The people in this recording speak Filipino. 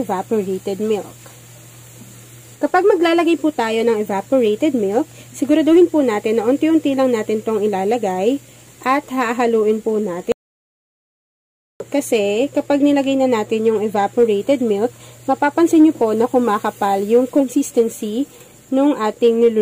evaporated milk. Kapag maglalagay po tayo ng evaporated milk, siguraduhin po natin na unti-unti lang natin tong ilalagay at haahaluin po natin kasi kapag nilagay na natin yung evaporated milk, mapapansin nyo po na kumakapal yung consistency nung ating